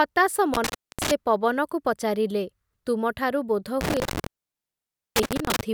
ହତାଶ ସେ ପବନକୁ ପଚାରିଲେ, ତୁମଠାରୁ ବୋଧହୁଏ ଥିବ